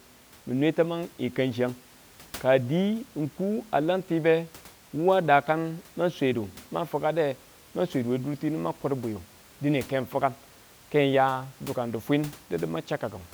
min nwe tamang yi kang chiyang ka di n ku a lam tibe wu a dakan mang swedu mang fikade mang swedu we dirtini ma kurbwiu dine ke n fikan ke ya dukun difwiin didu ma chakkang